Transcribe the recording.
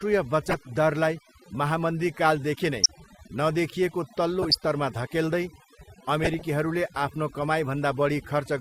बचत दरलाई महामन्दीकालदेखि नै नदेखिएको तल्लो स्तरमा धकेल्दै, अमेरिकीहरूले आफ्नो कमाइभन्दा बढी खर्च